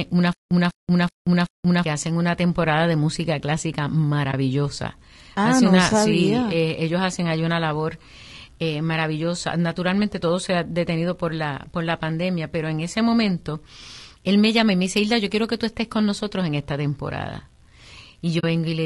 una que hacen una temporada de música clásica maravillosa. Ah, no Sí, eh, ellos hacen ahí una labor eh, maravillosa. Naturalmente todo se ha detenido por la, por la pandemia, pero en ese momento él me llama y me dice, Hilda, yo quiero que tú estés con nosotros en esta temporada. Y yo vengo y le